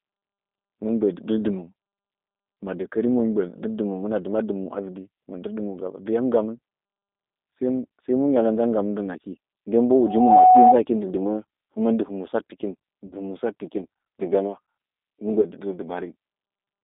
mɨ mgbɚidɨ mɨ ɗɚrdɨn madɚkɚrimɚm mf mgbɚdimi ɗɨrdɨmɚn hɨmina dɨm addɨmɚm a vɨdi mɨ dirdimɚm yan gamɚn sai sai munyale nzan gamɨn dɨn aki nden bo ujimɚm aki dzakin dɨ dɨmɚɚ dɨ hɨ mussatɨkin dɨggama mɨ dɨrdi ɓarin